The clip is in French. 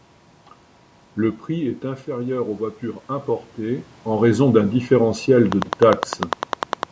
Le prix est inférieur aux voitures importées en raison d'un différentiel de taxes.